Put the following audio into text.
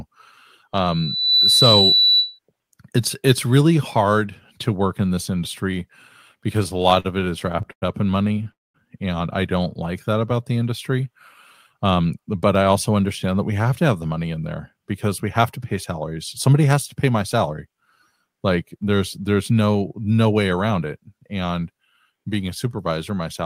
um so it's it's really hard to work in this industry because a lot of it is wrapped up in money and i don't like that about the industry um, but i also understand that we have to have the money in there because we have to pay salaries. Somebody has to pay my salary. Like there's there's no no way around it. And being a supervisor, my